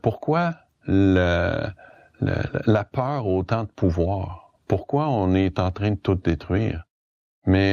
pourquoi la peur a autant de pouvoir? Pourquoi on est en train de tout détruire? Mais